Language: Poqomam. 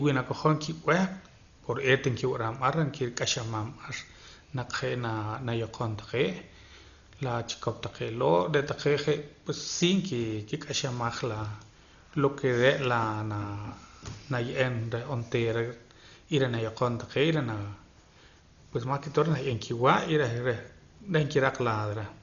wi nakojom kib'eh kore'eet nkib'aram ar reh nkik'axaman ar naq je' nanayoqom taqee' la chikoq taqee' loo' re' taqee' je' si nkik'axamaj la loo ke re' la naye'eem reh onteera y reh nayoqom taqee' y reh na mas ke todo reh naye'eem kiwa' reh reh nkiraq lado reh